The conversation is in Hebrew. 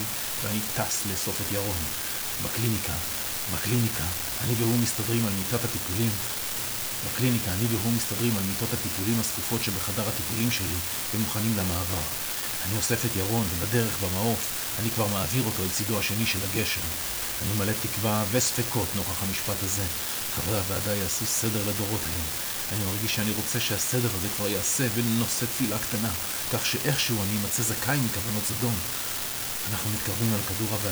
ואני טס לאסוף את ירון. בקליניקה, בקליניקה, אני והוא מסתדרים על מיטת הטיפולים, בקליניקה אני והוא מסתדרים על מיטות הטיפולים הזקופות שבחדר הטיפולים שלי ומוכנים למעבר. אני אוסף את ירון, ובדרך, במעוף, אני כבר מעביר אותו אל צידו השני של הגשר. אני מלא תקווה וספקות נוכח המשפט הזה. חברי הוועדה יעשו סדר לדורות היום. אני מרגיש שאני רוצה שהסדר הזה כבר ייעשה ונושא תפילה קטנה, כך שאיכשהו אני אמצא זכאי מכוונות זדון. אנחנו מתקרבים על כדור